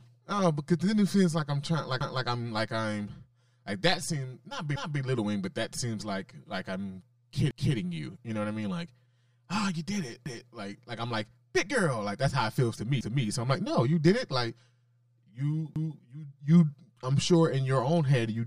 Oh, because then it feels like I'm trying, like I'm, like I'm, like that seems not belittling, but that seems like like I'm kidding you. You know what I mean? Like, oh, you did it. Like, like I'm like big girl. Like that's how it feels to me. So I'm like, no, you did it. Like, you, you, you. I'm sure in your own head you